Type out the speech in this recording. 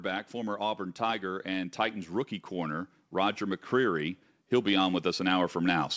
cornerback, former Auburn Tiger, and Titans rookie corner, Roger McCreary. He'll be on with us an hour from now.